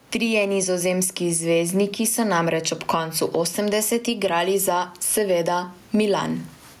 Trije nizozemski zvezdniki so namreč ob koncu osemdesetih igrali za, seveda, Milan.